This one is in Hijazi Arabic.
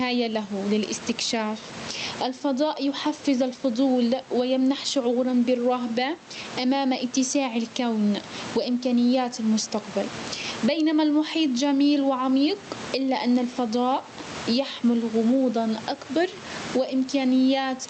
نهاية له للاستكشاف. الفضاء يحفز الفضول ويمنح شعورا بالرهبة امام اتساع الكون وامكانيات المستقبل، بينما المحيط جميل وعميق الا ان الفضاء يحمل غموضا اكبر وامكانيات